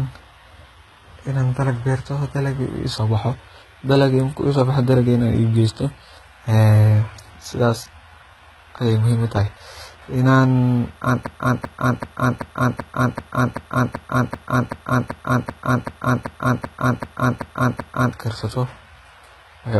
In an dalag beerto dalagi u isobaxo dalagi marki u isobaxo sidhadas ayey muhiim u tahay sidas in an karsato waxee